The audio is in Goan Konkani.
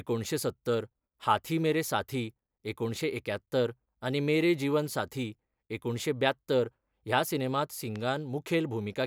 एकुणशें सत्तर, हाथी मेरे साथी, एकुणशे एक्यात्तर आनी मेरे जीवन साथी, एकुणशें ब्यात्तर ह्या सिनेमांत सिंगान मुखेल भुमिका